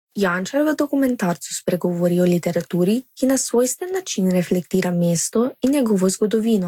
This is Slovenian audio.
Jančar v dokumentarcu spregovori o literaturi, ki na svojstven način reflektira mesto in njegovo zgodovino.